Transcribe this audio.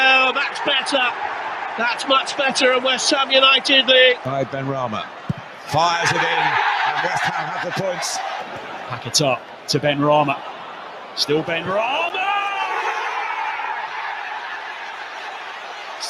that's better. That's much better, and West Ham United The By Benrahma. Fires it in, and West Ham have the points. Pack it up to Benrahma. Still Benrahma!